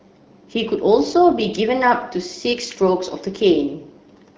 he could also be given up to six strokes of the cane